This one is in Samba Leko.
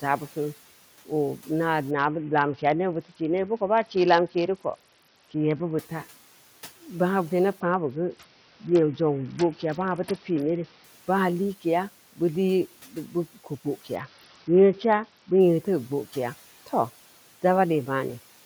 jab uku oo ina nya bu lamkeya nebbid teu kinye obu ko baa kii lamke reu ko keu yebbu bid ta, bangna veneb kpangnu be geu deu zong gbokeya bangna buteu piin yere, bangua lii keya, bu lii teu keu gbo’kega, nyeukeya bu nyeu teu keu gbo keya, too, zu ba lee baani?